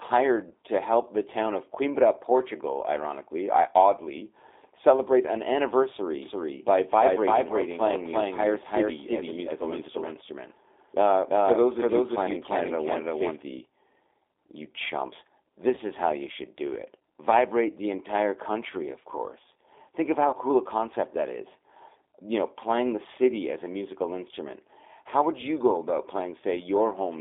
hired to help the town of Coimbra, Portugal, ironically, I, oddly, celebrate an anniversary by vibrating or playing the entire city as a musical instrument. Uh, for those of you planning Canada 150, you chumps, this is how you should do it. Vibrate the entire country, of course. Think of how cool a concept that is. You know, playing the city as a musical instrument. How would you go about playing, say, your